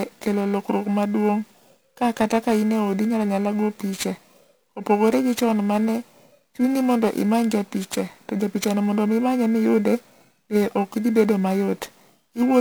osekelo lokruok maduong' ka kata ka in e odi inyala nyala go picha, opogore gi chon mane chuni ondo imany ja picha, to japichano mondo mi imanye ma iyude be ok dhi bedo mayot. Iwuotho